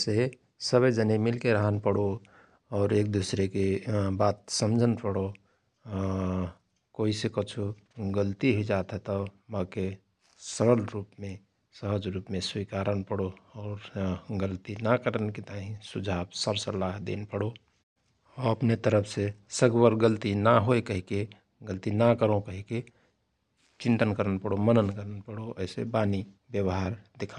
हसि खुसिसे करन